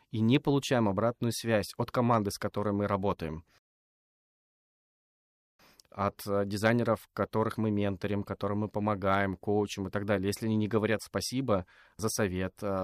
и не получаем обратную связь от команды, с которой мы работаем, от э, дизайнеров, которых мы менторим, которым мы помогаем, коучим и так далее. Если они не говорят спасибо за совет, э,